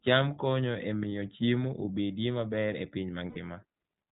cham konyo e miyo chiemo obedie maber e piny mangima.